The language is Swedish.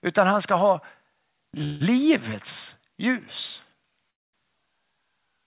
utan han ska ha livets ljus.